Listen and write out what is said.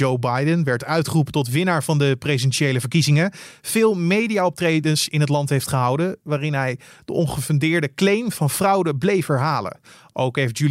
Joe Biden werd uitgeroepen tot winnaar van de presidentiële verkiezingen, veel mediaoptredens in het land heeft gehouden, waarin hij de ongefundeerde claim van fraude bleef herhalen. Ook heeft